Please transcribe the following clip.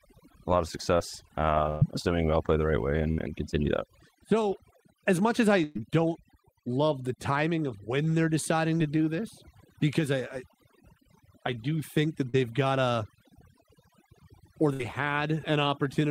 a lot of success, um, assuming we all play the right way and, and continue that. So, as much as I don't love the timing of when they're deciding to do this, because I, I, I do think that they've got a, or they had an opportunity